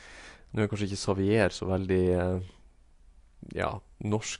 Nu er kanskje ikke Xavier så veldig, ja, norsk.